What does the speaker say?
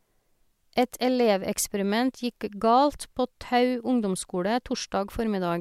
Et eleveksperiment gikk galt på Tau ungdomsskole torsdag formiddag.